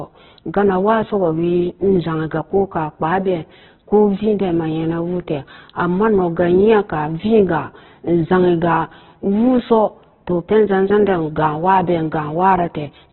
ganawasoga wii enzang'iga ko kaa kpaa been ko vien den ema'nyenan woote amma nogga iya'aka vienga ezangigawoo so to pen zan zan den go'an wabeen ga'an wa'a rate